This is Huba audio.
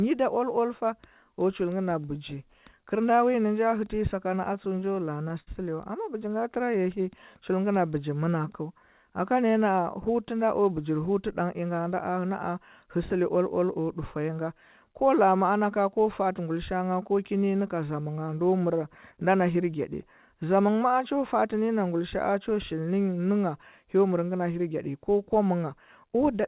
nyi da oal oalu fa ku ngɚ a bɚgi kɚl nda wi nɚ ja lɚtɚ nyi sakana a tsuɚ njo la. a na sɚli wa amma bɚgi nga tara ya hɚ chul ngɚ na bɚgi monakɚu aka na ya na. a hutu nda o bɚgir hutu higa nda a na, a hɚ sɚli oal oal o dufɚu ya ngɚ ko la. a naka ko fa’atɚ guilishara ngha kɚki nɚ nyi kii zamngha nda mɚr ndo na hirgyaɗi zammɚngh maa cho fa’atɚ nɚ nyi na gullishara cho shili nɚ nyi nɚ ngha hyo mɚr ngɚ na hirgyaɗi ko kwam ngha kwo